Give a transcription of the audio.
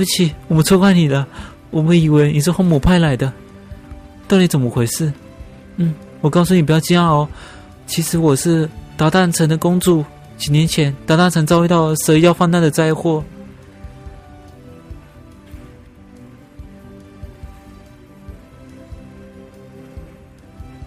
起，我们错怪你了，我们以为你是荒母派来的，到底怎么回事？嗯，我告诉你不要惊讶哦，其实我是达旦城的公主。几年前，达旦城遭遇到蛇妖放大的灾祸，